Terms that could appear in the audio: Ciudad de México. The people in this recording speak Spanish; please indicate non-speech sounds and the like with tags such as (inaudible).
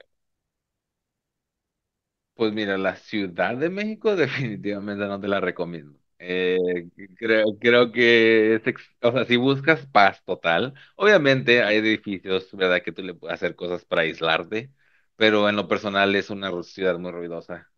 Pues mira, la Ciudad de México (laughs) definitivamente no te la recomiendo. Eh, creo, creo que es, ex- o sea, si buscas paz total, obviamente hay edificios, ¿verdad? Que tú le puedes hacer cosas para aislarte, pero en lo personal es una ru- ciudad muy ruidosa.